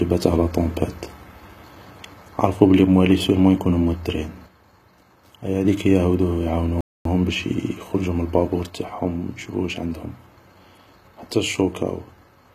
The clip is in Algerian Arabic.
جايباته لا طومبات, عارفو بلي ماليه سيرمون يكونو مودرين ، ايا هاديك هيا ، هودو يعاونوهم باش يخرجو من البابور تاعهم و يشوفو واش عندهم ، حتى شوكاو ،